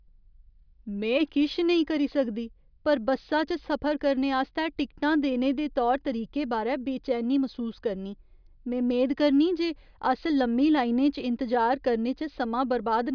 में किश करी नेईं सकदी पर बस्सा च सफर करने आस्तै टिकटां देने दे तौर तरीके बारै बेचैनी मसूस करनीं, में मेद करनीं जे अस लम्मी लाइनें च इंतजार करने च समां बर्बाद